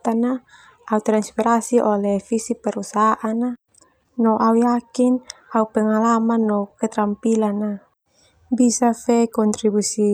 au terinspirasi oleh fisip perusahaan no au yakin au pengalaman no keterampilan bisa fe kontribusi